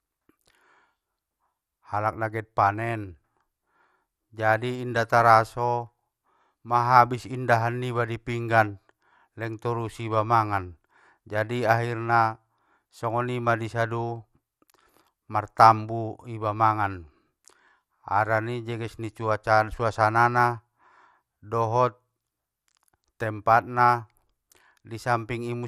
halak naget panen, jadi inda taraso mangabis indahan niba dipinggan, lengtorus iba mangan, jadi akhirna, songoni ma isadu martambu iba mangan, harani jeges ni cuasan- suasana na, dohot tempatna, disampingi